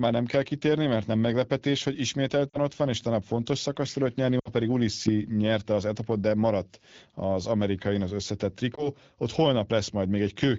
már nem kell kitérni, mert nem meglepetés, hogy ismételten ott van, és tegnap fontos szakaszt tudott nyerni, ma pedig Ulissi nyerte az etapot, de maradt az amerikain az összetett trikó. Ott holnap lesz majd még egy